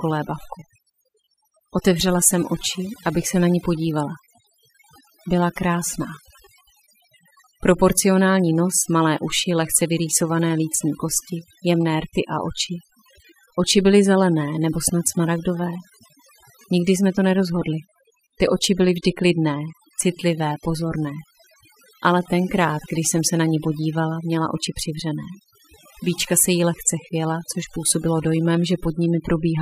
kolébavku. Otevřela jsem oči, abych se na ní podívala byla krásná. Proporcionální nos, malé uši, lehce vyrýsované lícní kosti, jemné rty a oči. Oči byly zelené nebo snad smaragdové. Nikdy jsme to nerozhodli. Ty oči byly vždy klidné, citlivé, pozorné. Ale tenkrát, když jsem se na ní podívala, měla oči přivřené. Víčka se jí lehce chvěla, což působilo dojmem, že pod nimi probíhá